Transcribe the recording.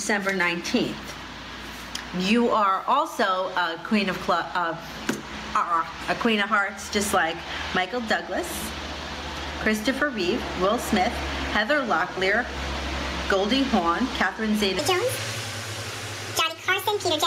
December 19th. You are also a queen of club, uh, uh, a queen of hearts, just like Michael Douglas, Christopher Reeve, Will Smith, Heather Locklear, Goldie Hawn, Catherine Zeta-Jones, Johnny Carson, Peter